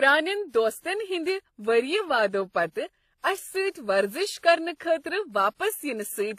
پرٲنین دوستن ہند ؤری وادو پتہٕ اسہ سۭتۍ ورزش کرنہٕ خٲطرٕ واپس ینہٕ سۭتۍ